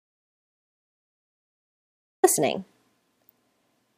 listening.